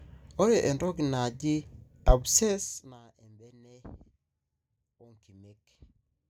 ore entoki naaji abscess na embene onkimek.